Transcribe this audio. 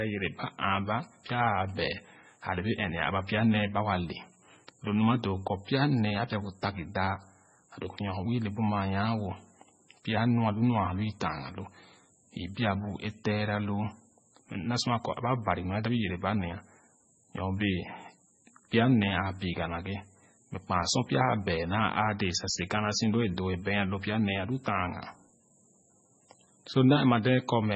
yere ba aaba pya aa bɛɛn ale bee ɛnia aba bawa le lo nu doo kɔ pya nee mɛ a bia bu tango daah a doo kɔ nyo ue ole bu anyan wo pya nu aalu itanga lo i bia bu e tera loo mɛ kpaa sor pya aabɛɛ naa aa dee sere kaana so wɛɛ doo e been ale lo pya nee alu tanga so m na ɛnma dee kɔ mɛ